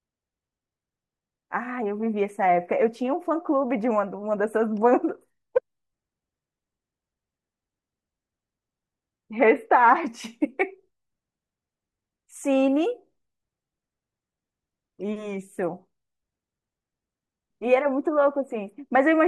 Ah, eu vivi essa época. Eu tinha um fã-clube de uma, uma dessas bandas. Restart. Cine. Isso. E era muito louco, assim. Mas eu